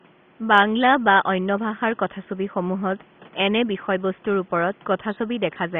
বাংলা বা অন্য ভাষাৰ কথাছবিসমূহত এনে বিষয়বস্তুৰ ওপৰত কথাছবি দেখা